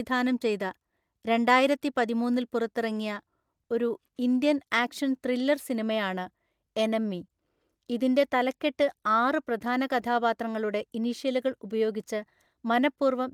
സംവിധാനം ചെയ്ത രണ്ടായിരത്തിപതിമൂന്നില്‍ പുറത്തിറങ്ങിയ ഒരു ഇന്ത്യൻ ആക്ഷൻ ത്രില്ലർ സിനിമയാണ് എനെമ്മി. ഇതിൻ്റെ തലക്കെട്ട് ആറ് പ്രധാന കഥാപാത്രങ്ങളുടെ ഇനീഷ്യലുകൾ ഉപയോഗിച്ച് മനഃപൂർവ്വം